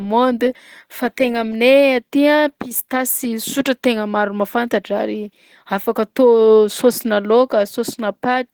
amande, fa tegna aminay aty a pistasy sotra tegna maro mahafantatra ary afaka atao saosinà laoka, saosinà paty,